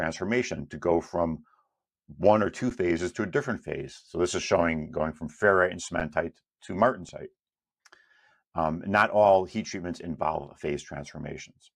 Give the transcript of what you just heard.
transformation to go from one or two phases to a different phase. So this is showing going from ferrite and cementite to martensite. Um, not all heat treatments involve phase transformations.